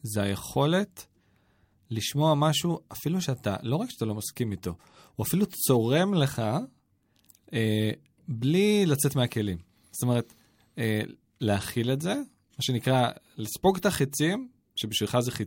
זה היכולת לשמוע משהו, אפילו שאתה, לא רק שאתה לא מסכים איתו, הוא אפילו צורם לך אה, בלי לצאת מהכלים. זאת אומרת, אה, להכיל את זה, מה שנקרא, לספוג את החצים, שבשבילך זה